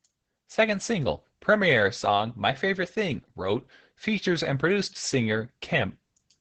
Second single, Premiere Song "My Favorite Thing" wrote, features and produced singer, Kem.